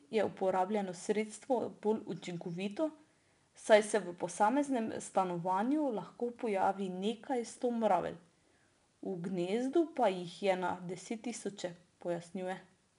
je uporabljeno sredstvo bolj učinkovito, saj se v posameznem stanovanju lahko pojavi nekaj sto mravelj, v gnezdu pa jih je na desettisoče, pojasnjuje.